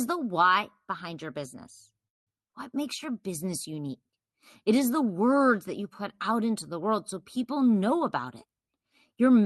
the why behind your business. What makes your business unique? It is the words that you put out into the world so people know about it. Your